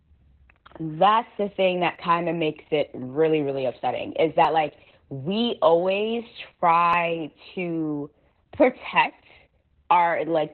That's the thing that kind of makes it really really upsetting is that like we always try to protect our like